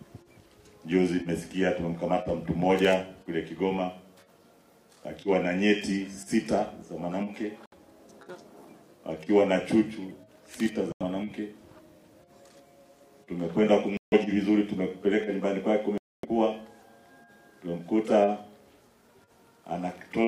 Juzi mmesikia tumemkamata mtu mmoja kule Kigoma akiwa na nyeti sita za mwanamke, akiwa na chuchu sita za mwanamke. Tumekwenda kumhoji vizuri, tumekupeleka nyumbani kwake kumempekua, tumemkuta ana kitoto